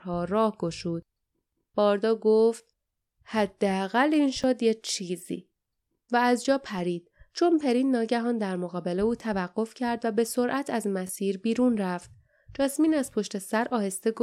راه گشود. باردا گفت حداقل این شد یه چیزی و از جا پرید چون پرین ناگهان در مقابل او توقف کرد و به سرعت از مسیر بیرون رفت. جاسمین از پشت سر آهسته